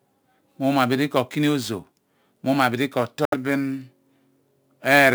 muum o abidi ko ki ni ozoh mumo abidi korol bin